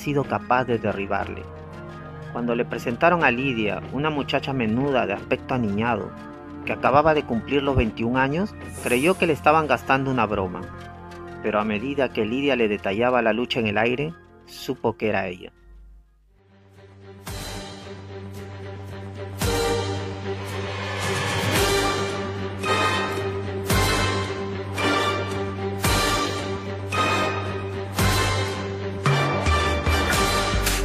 sido capaz de derribarle. Cuando le presentaron a Lidia, una muchacha menuda de aspecto aniñado, que acababa de cumplir los 21 años, creyó que le estaban gastando una broma. Pero a medida que Lidia le detallaba la lucha en el aire, supo que era ella.